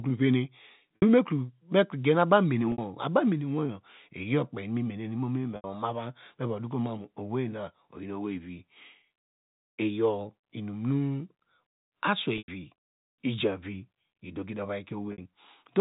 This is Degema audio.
mokro vene nu mekro gen abamene wo abumenewoyo iyokpei nu mi mene nu me dokuma owei na oyi oweivi iyor inum nu asweivi ijavi midoki viyi kiye owei